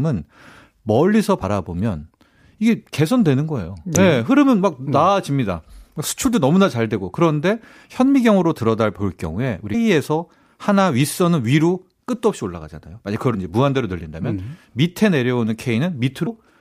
흐름은 멀리서 바라보면 이게 개선되는 거예요. 네. 네 흐름은 막 음. 나아집니다. 수출도 너무나 잘 되고 그런데 현미경으로 들어다볼 경우에 우리 K에서 하나 윗선은 위로 끝도 없이 올라가잖아요. 만약 그걸 이제 무한대로 늘린다면 음. 밑에 내려오는 K는 밑으로